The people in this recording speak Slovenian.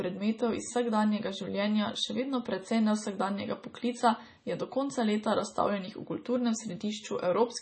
predmetov iz vsakdanjega življenja še vedno precej nevsakdanjega poklica je do konca leta razstavljenih v Kulturnem središču evropskih